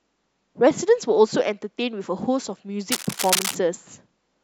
residents were also entertained with a host of music performances